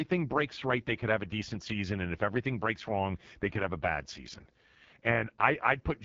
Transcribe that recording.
everything breaks right, they could have a decent season. And if everything breaks wrong, they could have a bad season. And I, would put